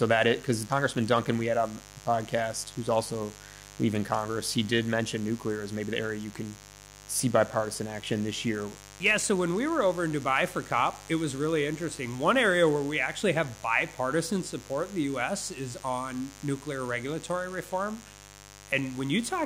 that it because Congressman Duncan we had on the podcast, who's also leaving Congress, he did mention nuclear as maybe the area you can see bipartisan action this year. Yeah, so when we were over in Dubai for COP, it was really interesting. One area where we actually have bipartisan support in the US is on nuclear regulatory reform. And when you talk